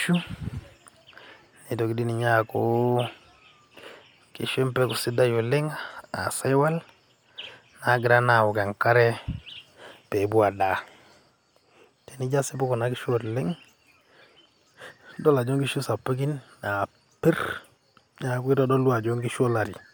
nitoki dii ninye aaku kisho empeku sidai oleng aa saiwal nagira naa awok enkare pepuo adaa tenijo asipu kuna kishu oleng nidol ajo inkishu sapukin napirr neaku kitodolu ajo inkishu olari